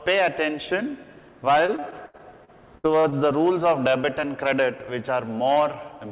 pay attention while towards the rules of debit and credit which are more